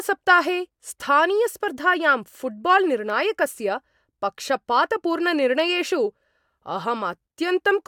गतसप्ताहे स्थानीयस्पर्धायां फ़ुट्बाल्निर्णायकस्य पक्षपातपूर्णनिर्णयेषु अहम् अत्यन्तं